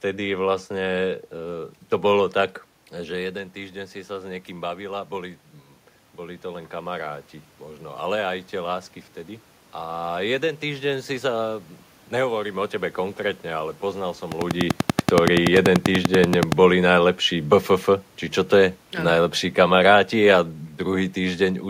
vtedy vlastne e, to bolo tak, že jeden týždeň si sa s niekým bavila, boli, boli to len kamaráti možno, ale aj tie lásky vtedy. A jeden týždeň si sa, nehovorím o tebe konkrétne, ale poznal som ľudí, ktorí jeden týždeň boli najlepší BFF, či čo to je, ano. najlepší kamaráti a druhý týždeň